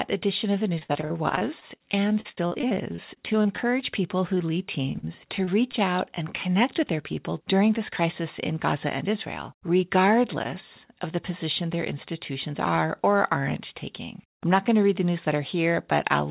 edition of the newsletter was, and still is, to encourage people who lead teams to reach out and connect with their people during this crisis in Gaza and Israel, regardless of the position their institutions are or aren't taking. I'm not going to read the newsletter here, but I'll